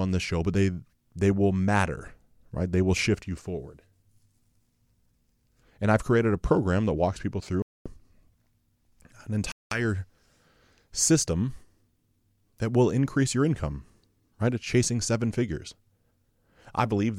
on this show, but they, they will matter right? They will shift you forward. And I've created a program that walks people through an entire system that will increase your income, right? It's chasing seven figures. I believe